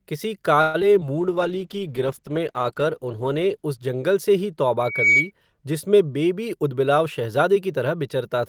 किसी काले, मूंड़वाली की गिरफ़्त में आकर उन्होंने, उस जंगल से ही तौबा कर ली, जिसमें बेबी ऊदबिलाव शहज़ादे की तरह बिचरता